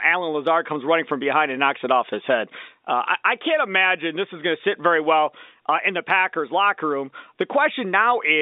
Allen Lazard comes running from behind and knocks it off his head. Uh, I, I, can't imagine this is going to sit very well uh, in the Packers locker room. The question now